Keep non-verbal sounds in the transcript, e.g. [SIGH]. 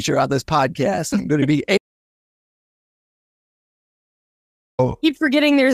on this podcast. I'm going to be [LAUGHS] Oh. Keep forgetting there's